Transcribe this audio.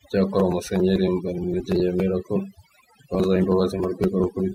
Icyakora Musenyeri Mobonyintege yemera ko bazasaba imbabazi mu rwego rwo